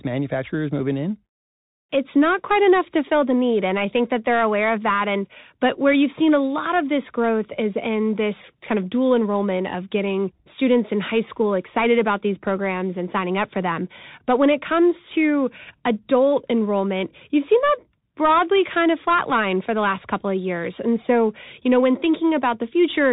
manufacturers moving in? it's not quite enough to fill the need and i think that they're aware of that and but where you've seen a lot of this growth is in this kind of dual enrollment of getting students in high school excited about these programs and signing up for them but when it comes to adult enrollment you've seen that broadly kind of flatlined for the last couple of years. And so, you know, when thinking about the future,